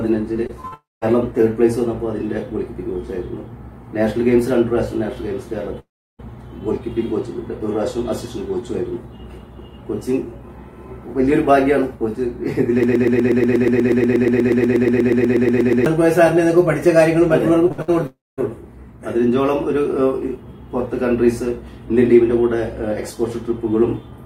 പതിനഞ്ചിൽ Keralam third place വന്നപ്പോൾ അതിൻ്റെ ഗോളിക്കിപ്പിംഗ് കോച്ചായിരുന്നു നാഷണൽ ഗെയിംസ് രണ്ടു പ്രാവശ്യം നാഷണൽ ഗെയിംസ് കേരളത്തിൻ്റെ ഗോൾ കീപ്പിംഗ് കോച്ചിങ് ഒരു പ്രാവശ്യം അസിസ്റ്റന്റ് കോച്ചുമായിരുന്നു കോച്ചിങ് വലിയൊരു ഭാഗ്യമാണ് കോച്ച് ഇതിലേക്ക് കോയ സാറിനെ ഇതൊക്കെ പഠിച്ച കാര്യങ്ങളും മറ്റുള്ളവർക്ക് പറഞ്ഞു കൊടുത്താലേ പതിനഞ്ചോളം ഒരു പുറത്ത് കൺട്രീസ് ഇന്ത്യൻ ടീമിന്റെ കൂടെ എക്സ്പോഷർ ട്രിപ്പുകളും